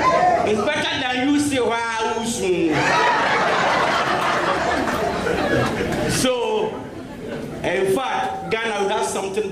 it's better than you say why wọn sùn. So, in fact, Ghana, that's something